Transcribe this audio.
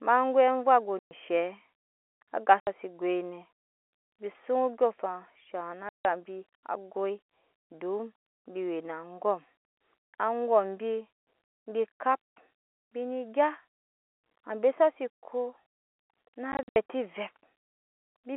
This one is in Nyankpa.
ya goi amvwago eshɛ aga sa si goine bi sun ondyɔɔŋafan shaŋ na aga bi agoi dom bi we na angom agom bibi ne gya abe sasi ko na vɛt te evep bibe